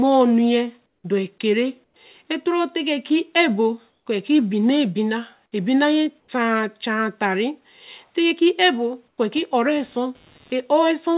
moō ōnuyen dorkere ō toro tte gke kī ēbo ku ki binn̄aā ebi na, ēbināa yen chāa ttare, tte kiē-bo kueki alreasō